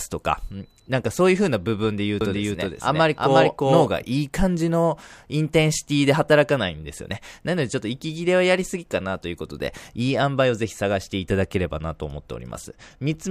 すとか、なんかそういう風な部分で言うとですね、あんまりこう、脳がいい感じのインテンシティで働かないんですよね。なのでちょっと息切れはやりすぎかなということで、いい塩梅をぜひ探していただければなと思っております。3つ